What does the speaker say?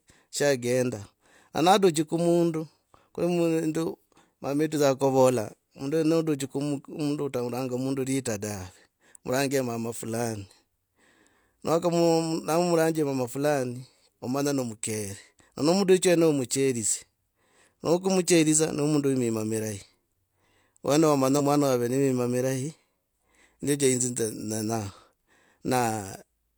chagenda. Na natuchi kumundu, kuri mundu mama etu dza kuvola notuchi